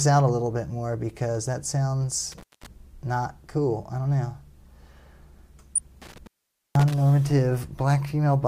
out a little bit more because that sounds not cool. I don't know. Non-normative black female